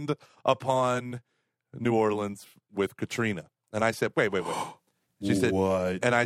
upon New Orleans with Katrina. And I said, wait, wait, wait. She said, what? And I